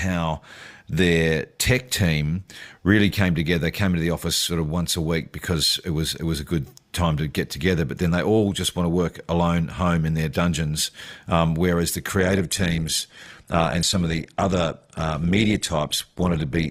how their tech team really came together, came into the office sort of once a week because it was it was a good time to get together, but then they all just want to work alone home in their dungeons. Um, whereas the creative teams uh, and some of the other uh, media types wanted to be